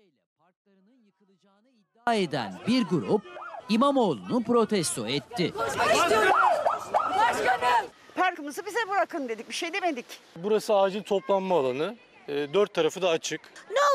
eden bir grup İmamoğlu'nu protesto etti. Başkanım! Başkanım! Parkımızı bize bırakın dedik, bir şey demedik. Burası acil toplanma alanı, e, dört tarafı da açık. Ne